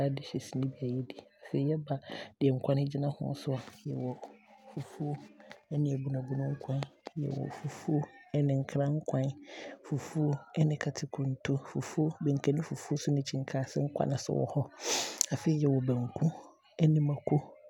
dishes no bi a yɛdi. Afei yɛba deɛ nkwane gyina ho nso a, yɛwɔ fufuo ne abunu abunu nkwane, yɛwɔ fufuo ɛne nkraa nkwane, yɛwɔ fufuo ɛne nkatenkonto. Fufuo, mankani fufuo ɛne kyirikaase nkwane nso wɔ hɔ afei yɛwɔ banku ɛne mako